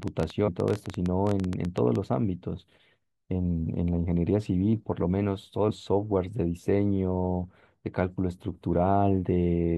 computación y todo esto, sino en, en todos los ámbitos. En, en la ingeniería civil, por lo menos todos los softwares de diseño, de cálculo estructural,